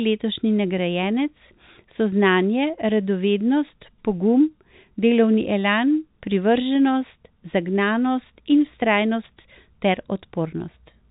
letošnji nagrajenec, so znanje, radovednost, pogum, delovni elan, privrženost, zagnanost in vztrajnost ter odpornost.